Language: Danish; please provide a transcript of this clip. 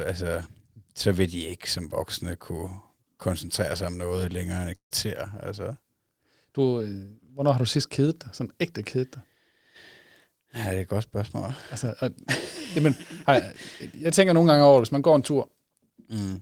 altså, så vil de ikke som voksne kunne koncentrere sig om noget længere end et kvarter. Altså. Du, øh, hvornår har du sidst kedet dig? Sådan ægte kedet dig? Ja, det er et godt spørgsmål. Altså, og, jamen, jeg, jeg tænker nogle gange over, hvis man går en tur, Mm.